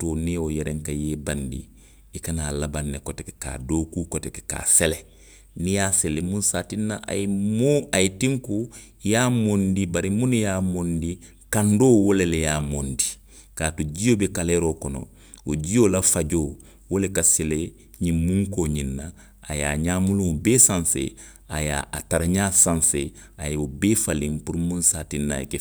niŋ i ye wo yerenke, i ye i bandii, i ka naa labaŋ ne koteke ka a dookuu koteke, ka a sele. Niŋ i ye a sele. muŋ se a tinna a ye moo, a ye tiŋ ko i ye a moondi bari muŋ ne ye a moondi, kandoo wo le le ye a moondi. kaatu jio be kaleeroo kono. wo jio la fajoo. wo le ka sele ňiŋ munkoo ňiŋ na, a ye a ňaa muluŋo bee sansee, a ye a tara ňaa sansee, a ye wo bee faliŋ puru muŋ se a tinna a ye